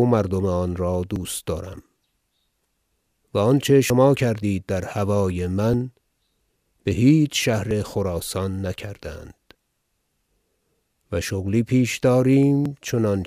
مردم آن را دوست دارم و آنچه شما کردید در هوای من به هیچ شهر خراسان نکردند و شغلی پیش داریم چنانکه